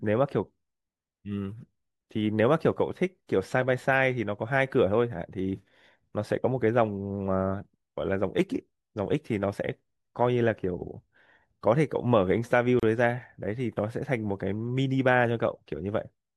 nếu mà kiểu ừm, thì nếu mà kiểu cậu thích kiểu side by side thì nó có hai cửa thôi hả thì nó sẽ có một cái dòng à, gọi là dòng X ý. dòng X thì nó sẽ coi như là kiểu có thể cậu mở cái Insta view đấy ra đấy thì nó sẽ thành một cái mini bar cho cậu kiểu như vậy